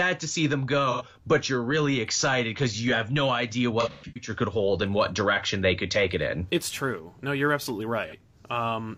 sad to see them go, but you're really excited because you have no idea what the future could hold and what direction they could take it in. It's true. No, you're absolutely right. Um,